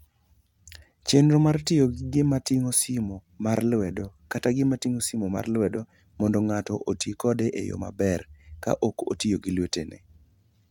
Chenro mar tiyo gi gima ting'o simo mar lwedo kata gima ting'o simo mar lwedo mondo ng'ato oti kode e yo maber ka ok otiyo gi lwetene.